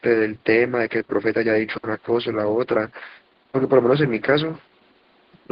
del tema, de que el profeta haya dicho una cosa o la otra, porque por lo menos en mi caso, los